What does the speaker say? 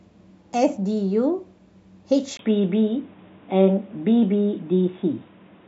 S D U H P B and B B D C